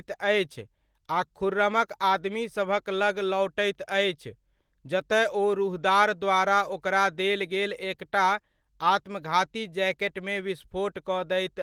अछि आ खुर्रमक आदमीसभक लग लौटैत अछि, जतय ओ रूहदार द्वारा ओकरा देल गेल एकटा आत्मघाती जैकेटमे विस्फोट कऽ दैत